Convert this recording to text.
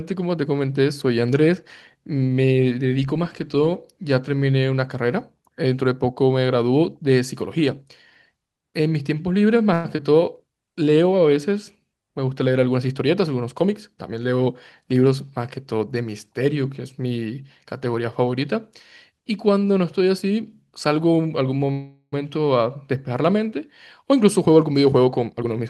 como te comenté, soy Andrés. Me dedico más que todo, ya terminé una carrera. Dentro de poco me gradúo de psicología. En mis tiempos libres, más que todo, leo a veces. Me gusta leer algunas historietas, algunos cómics. También leo libros más que todo de misterio, que es mi categoría favorita. Y cuando no estoy así, salgo un- algún momento a despejar la mente o incluso juego algún videojuego con algunos de mis